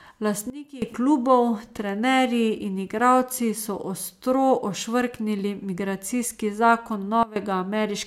Lastniki klubov, trenerji in igralci so ostro ošvrknili migracijski zakon novega ameriškega